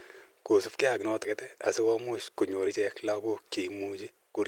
kosibgei ak noto koimuch konyor ichjek lakok cheimuche